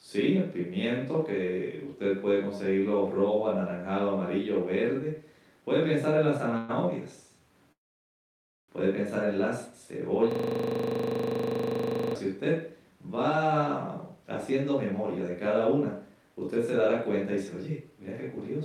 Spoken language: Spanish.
Sí, el pimiento que usted puede conseguirlo rojo, anaranjado, amarillo, verde. Puede pensar en las zanahorias, puede pensar en las cebollas, Si usted va haciendo memoria de cada una, usted se dará cuenta y dice, oye, mira qué curioso